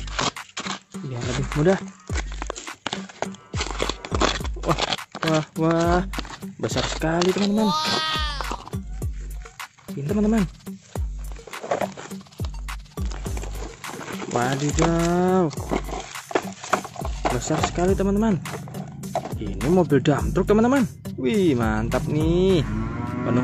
biar lebih mudah wah wah besar sekali teman-teman ini teman-teman wadidaw besar sekali teman-teman ini mobil dump truk teman-teman wih mantap nih penuh